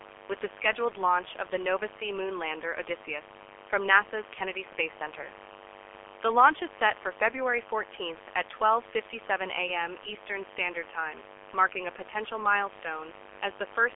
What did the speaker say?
with the scheduled launch of the Nova C moonlander Odysseus from NASA's Kennedy Space Center. The launch is set for February 14th at 12:57 a.m. Eastern Standard Time, marking a potential milestone as the first